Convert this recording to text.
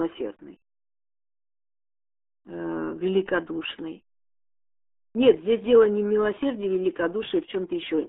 милосердной, э, великодушной. Нет, здесь дело не в милосердии, в а чем-то еще.